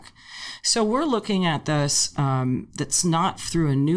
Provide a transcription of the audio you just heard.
so we're looking at this. Um, that's not through a new